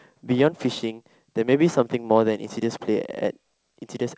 beyond phishing there may be something more than insidious insidious